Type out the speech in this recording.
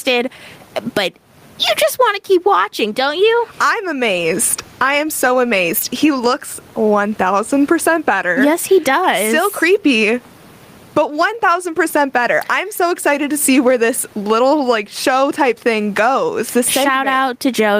but you just want to keep watching, don't you? I'm amazed. I am so amazed. He looks 1000% better. Yes, he does. Still creepy, but 1000% better. I'm so excited to see where this little like show type thing goes. This Shout segment. out to